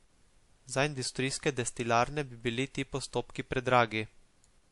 Za industrijske destilarne bi bili ti postopki predragi.